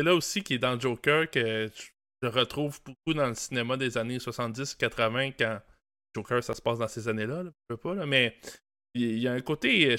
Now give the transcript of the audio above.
aussi qui est dans Joker que je retrouve beaucoup dans le cinéma des années 70-80 quand Joker, ça se passe dans ces années-là, je peux pas, mais il y a un côté, euh, je